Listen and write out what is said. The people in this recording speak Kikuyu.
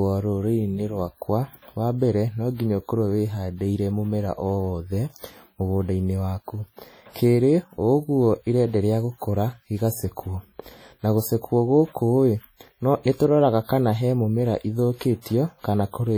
rũrĩrĩ-ini rwakwa. Wa mbere, no nginya ũkorwo wĩhandĩire mũmera o wothe mũgũnda-inĩ waku. Keerĩ, o ũguo irenderea gũkũra igacekwo. Na gucekwo gũkũ ĩĩ, nĩ tũroraga kana he mũmera ithukĩtio kana kurĩo